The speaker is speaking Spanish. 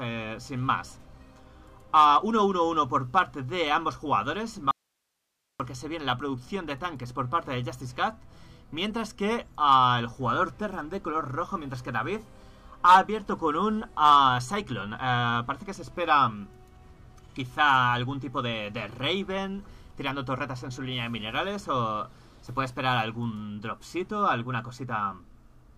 eh, sin más. A 1-1-1 por parte de ambos jugadores. Vamos por qué se viene la producción de tanques por parte de Justice Cat. Mientras que al jugador Terran de color rojo, mientras que David ha abierto con un a ah, Cyclone. Eh, parece que se espera quizá algún tipo de, Raven tirando torretas en su línea de minerales o se puede esperar algún dropsito, alguna cosita...